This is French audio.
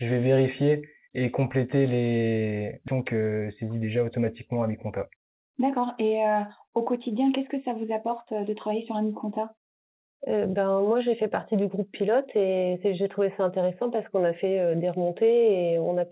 je vais vérifier et compléter les, que saisit déjà automatiquement AmiConta. D'accord. Et euh, au quotidien, qu'est-ce que ça vous apporte euh, de travailler sur AmiConta euh, ben moi j'ai fait partie du groupe pilote et j'ai trouvé ça intéressant parce qu'on a fait euh, des remontées et on a